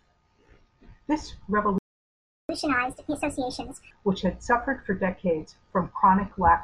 This revolutionized the associations which had suffered for decades from chronic lack